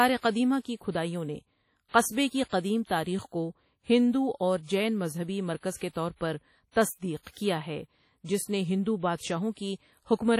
قدیمہ کی کھدائیوں نے قصبے کی قدیم تاریخ کو ہندو اور جین مذہبی مرکز کے طور پر تصدیق کیا ہے، جس نے ہندو بادشاہوں کی حکمرانی